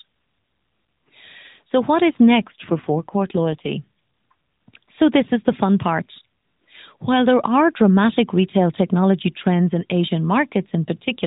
So, what is next for Court Loyalty? So, this is the fun part. While there are dramatic retail technology trends in Asian markets in particular,